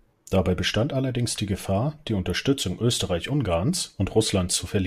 Dabei bestand allerdings die Gefahr, die Unterstützung Österreich-Ungarns und Russlands zu